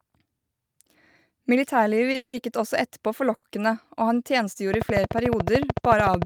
Militærlivet virket også etterpå forlokkende , og han tjenestegjorde i flere perioder, bare avbrutt av